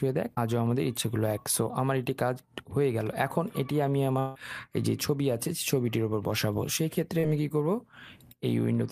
ছুঁয়ে দেখ আজও আমাদের ইচ্ছেগুলো এক সো আমার এটি কাজ হয়ে গেল এখন এটি আমি আমার এই যে ছবি আছে ছবিটির ওপর বসাবো সেই ক্ষেত্রে আমি কি করব এই উইন্ডোতে